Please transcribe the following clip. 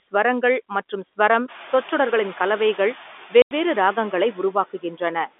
ஸ்வரங்கள் மற்றும் ஸ்வரம் சொற்றொடர்களின் கலவைகள் வெவ்வேறு ராகங்களை உருவாக்குகின்றன.